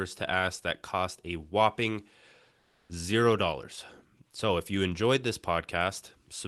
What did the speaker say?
to ask that cost a whopping zero dollars. So if you enjoyed this podcast,